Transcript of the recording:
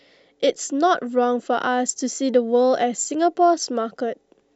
it's not wrong for us to see the world as Singapore's market